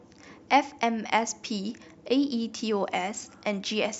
F M S P A E T O S and G S